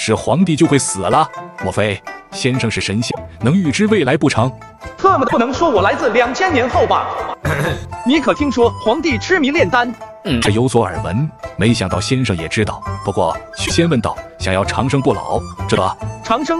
使皇帝就会死了？莫非先生是神能预知未来不成？特么不能说我来自两千年后吧？你可听说皇帝痴迷炼丹？嗯，是有所耳闻，没想到先生也知道。不过，求仙问道，想要长生不老，这可？长生